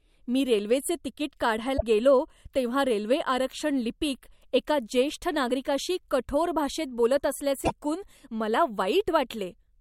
मी रेल्वेचे तिकीट काढायला गेलो तेव्हा रेल्वे आरक्षण लिपिक एका ज्येष्ठ नागरिकाशी कठोर भाषेत बोलत असल्याचे ऐकून मला वाईट वाटले.